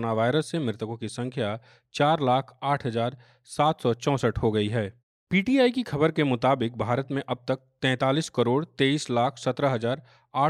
virus से मृतकों की संख्या चार लाख आठ हजार सात सौ चौसठ हो गई है पीटीआई की खबर के मुताबिक भारत में अब तक तैतालीस करोड़ तेईस लाख सत्रह हजार